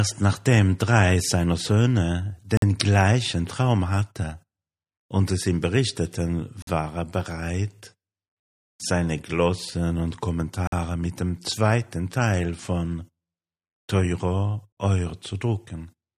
nachdem drei seiner Söhne den gleichen Traum hatte und es ihm berichteten, war er bereit, seine Glossen und Kommentare mit dem zweiten Teil von Teuro Eur zu drucken,